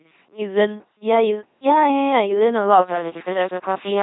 you learn ya you ya ya ya you learn a lot about the different types of coffee how